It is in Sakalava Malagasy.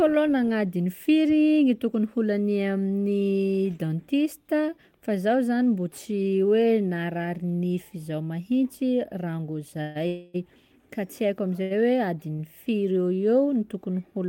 alôha na agnadin'ny firy ny tokony ho lania amin'ny dentista fa zaho zany mbô tsy hoe narary nify zao mahintsy rango zay, ka tsy haiko amin'izay oe adin'ny firy eo eo no tokony ho